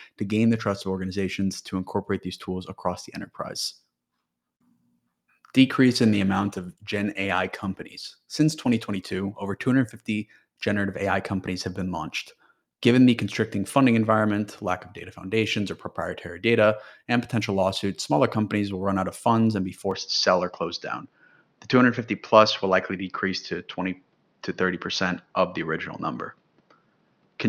to gain the trust of organizations to incorporate these tools across the enterprise. Decrease in the amount of Gen AI companies. Since 2022, over 250 generative AI companies have been launched. Given the constricting funding environment, lack of data foundations or proprietary data, and potential lawsuits, smaller companies will run out of funds and be forced to sell or close down. The 250 plus will likely decrease to 20 to 30% of the original number. Continued